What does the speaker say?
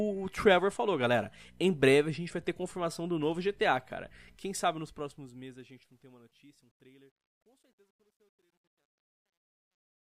o Trevor falou, galera. Em breve a gente vai ter confirmação do novo GTA, cara. Quem sabe nos próximos meses a gente não tem uma notícia, um trailer. Com certeza quando sair o trailer do GTA 6, a internet vai parar, vai